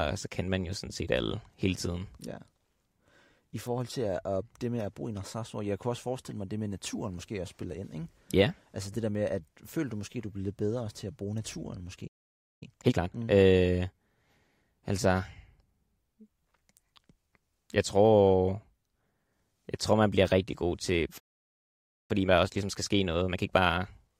så kender man jo sådan set alle hele tiden. Ja. I forhold til at, at det med at bo i Narsasso, jeg kunne også forestille mig, det med naturen måske også spiller ind, ikke? Ja. Altså det der med, at føler du måske, at du bliver lidt bedre til at bruge naturen måske? Helt klart. Mm. Øh, altså, jeg tror, jeg tror, man bliver rigtig god til, fordi man også ligesom skal ske noget. Man kan ikke bare